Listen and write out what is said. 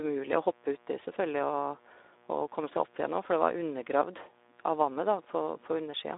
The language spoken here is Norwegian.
umulig å hoppe uti, selvfølgelig, og og å komme seg opp igjen òg, for det var undergravd av vannet, da, på på undersia.